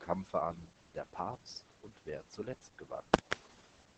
Kampfe an: Der Papst und wer zuletzt gewann.